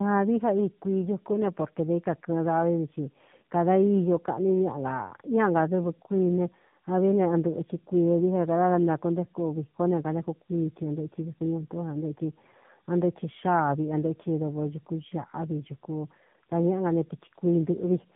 āvií ja íi kuii ñukú ne porke dā íkakɨ̄ɨn davi vi xi kāda íño kaꞌni ññáꞌa ngadɨvɨ kuiine a vií ne antɨchi kuiī vi ja da kādá naakuntéku vikó ne kantéku kuii chi antɨhɨ dɨkɨ ñuntó ntɨhi antɨɨthi xáa vii antɨɨchɨ i dovɨ ñukú xaꞌa vi xuku da ñaꞌa nga ne pithi kuii ntɨꞌvi